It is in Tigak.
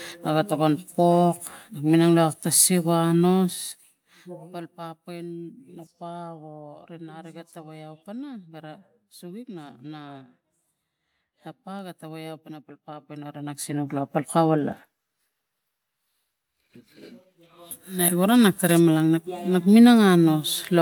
a ga takan pok minang lak ta siva anos nus kalpa pai pa o rik nari ga tawai ap pana gara suvi na na napa ga tawai apana palpal paneriag sinuk la pa kavala megura nakara malang nuk minang anos lo